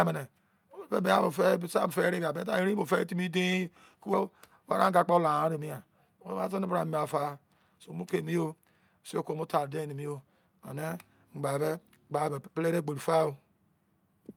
amene oh mien aro fe eran but aerein kpo fe timi dein okubo ware anga kpo la re emi yan ba zine bra mien ma fa so mo ke emi yo mese yo ke mo tare den emiyo ane ba be gba mo bele de egberi fo ọ